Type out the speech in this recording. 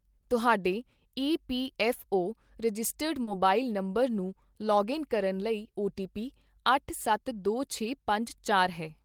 ਤੁਹਾਡੇ E P F O registered mobile number ਨੂੰ login ਕਰਨ ਲਈ ਓ ਟੀ ਪੀ ਅੱਠ ਸੱਤ ਦੋ ਛੇ ਪੰਜ ਚਾਰ ਹੈ